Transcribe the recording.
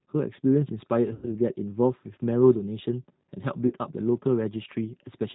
her experience inspired her get involved with marrow donation and help build up the local registry especially